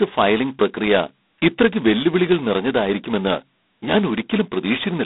Filing പ്രക്രിയ ഇത്രയ്ക്ക് വെല്ലുവിളികൾ നിറഞ്ഞതായിരിക്കുമെന്ന് ഞാൻ ഒരിക്കലും പ്രതീക്ഷിച്ചിരുന്നില്ല.